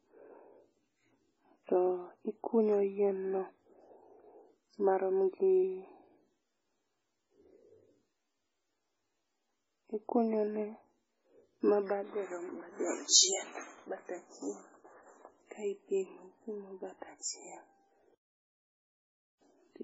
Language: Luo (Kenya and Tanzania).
to ikuonyo yien no maromo gi ,ikunyone mabade rom gi achiel, bathe achiel ka ipidhe ikunyo bathe achiel